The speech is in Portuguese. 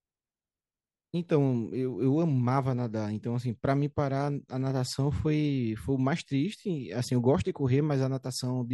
Então, eu, eu amava nadar. Então, assim, para mim parar, a natação foi, foi o mais triste. E, Assim, eu gosto de correr, mas a natação, de